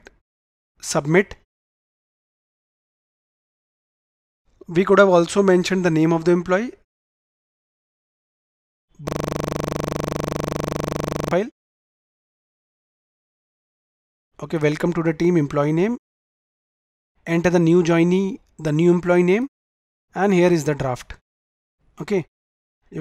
submit we could have also mentioned the name of the employee but profile okay welcome to the team employee name enter the new joinee the new employee name and here is the draft okay you